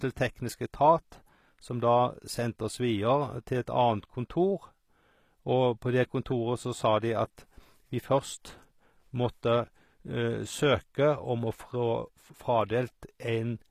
til teknisk etat, som da sendte oss videre til et annet kontor, og på det kontoret så sa de at vi først måtte søke om å frå få fradelt en